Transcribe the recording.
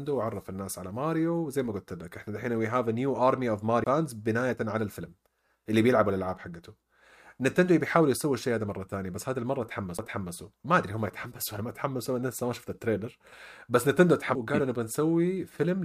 وعرف الناس على ماريو وزي ما قلت لك احنا الحين وي هاف نيو ارمي اوف ماريو فانز بنايه على الفيلم اللي بيلعبوا الالعاب حقته نتندو بيحاولوا يسووا الشيء هذا مره ثانيه بس هذه المره تحمسوا ما ادري هم يتحمسوا ولا ما تحمسوا انا لسه ما شفت التريلر بس نتندو تحمسوا وقالوا نبغى نسوي فيلم